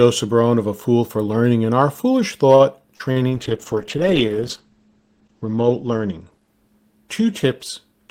Joseph Barone of A Fool for Learning, and our foolish thought training tip for today is remote learning. Two tips